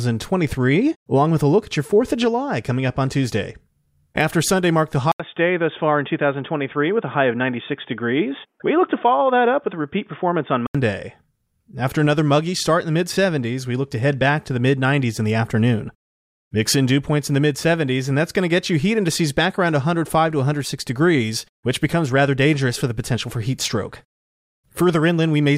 2023, along with a look at your 4th of July coming up on Tuesday. After Sunday marked the hottest day thus far in 2023 with a high of 96 degrees, we look to follow that up with a repeat performance on Monday. After another muggy start in the mid 70s, we look to head back to the mid 90s in the afternoon. Mix in dew points in the mid 70s, and that's going to get you heat indices back around 105 to 106 degrees, which becomes rather dangerous for the potential for heat stroke. Further inland, we may